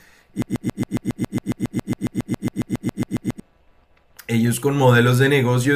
y ellos con modelos de negocios